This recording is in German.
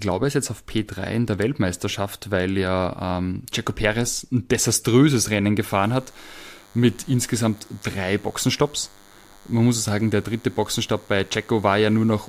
glaube, er ist jetzt auf P3 in der Weltmeisterschaft, weil ja ähm, Jaco Perez ein desaströses Rennen gefahren hat mit insgesamt drei Boxenstopps. Man muss sagen, der dritte Boxenstopp bei Checo war ja nur noch,